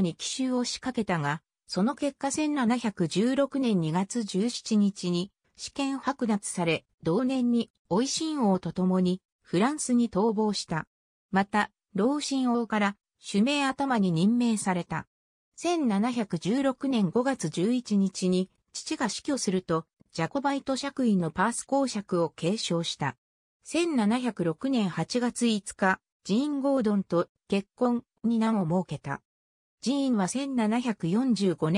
に奇襲を仕掛けたが、その結果1716年2月17日に試験剥奪され、同年に、オイシン王と共に、フランスに逃亡した。また、老親王から、主名頭に任命された。1716年5月11日に、父が死去すると、ジャコバイト爵位のパース公爵を継承した。1706年8月5日、ジーン・ゴードンと結婚に名を設けた。ジーンは1745